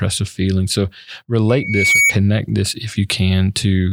depressive feeling. So, relate this or connect this if you can to